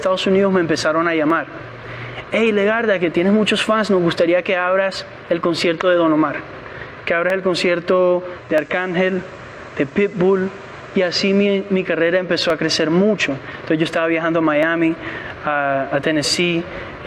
Estados Unidos me empezaron a llamar. Hey Legarda, que tienes muchos fans, nos gustaría que abras el concierto de Don Omar, que abras el concierto de Arcángel, de Pitbull, y así mi, mi, carrera empezó a crecer mucho. Entonces yo estaba viajando a Miami, a Tennessee,